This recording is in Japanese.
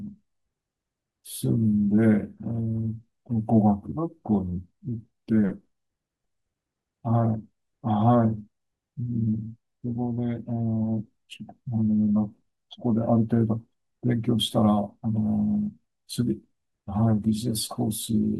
住んで、えー語学学校に行って、はい、あはい、うん、そこで、あの、ちょあのそこである程度勉強したら、あの、次、はい、ビジネスコース